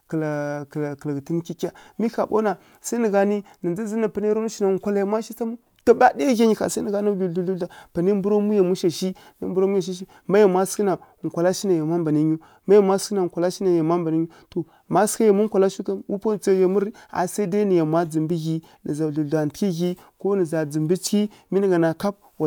kǝla, kǝla, kǝla ghǝtǝn kyikya mi ƙha ɓaw na, sai nǝ gha nǝ panai ya ra nwi shina na ndza zǝn na nkwala yamwa shiw pamǝw gaba ɗaya ghya nyi sai nǝ gha nanǝ dludla dludla panai mbura mwi yamwi shahi mbu ra mwi yamwi shashi ma yamwa sǝghǝ na nkwala shi na nya yamwu mban nǝ nyiw, ma yamwa sǝghǝ na nkwala shi nai yamwa mban nyiw, ma sǝgha yamwi wu nkwalai tsǝwa yamwi rǝ ri? Aˈi sai dai nǝ yamw dzǝmbǝ ghyi nǝ za dludluntǝghǝ